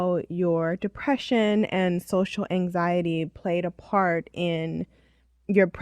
your depression and social anxiety played a part in your